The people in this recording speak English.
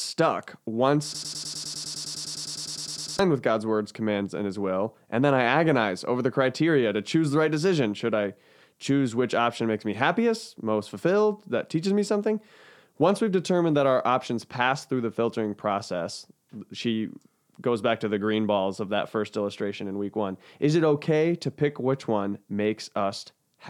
stuck once align with God's words, commands, and his will, and then I agonize over the criteria to choose the right decision. Should I choose which option makes me happiest, most fulfilled, that teaches me something? Once we've determined that our options pass through the filtering process, she goes back to the green balls of that first illustration in week one. Is it okay to pick which one makes us